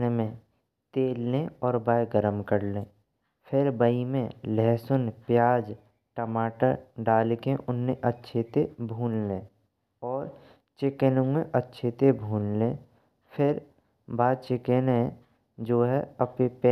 में तेल लेइन् और बाये गरम कर लेइन्, फिर बाये में लहसुन प्याज टमाटर डालके उन्हे अच्छे ते भुन लेइन्। और चिकनु अच्छे ते भुन लेइन् फिर बा चिकने जो है अपने